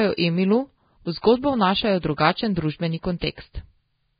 Emilu, v zgodbo vnašajo drugačen družbeni kontekst.